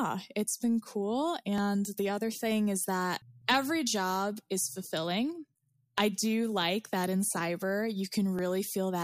it's been cool. And the other thing is that every job is fulfilling. I do like that in cyber, you can really feel that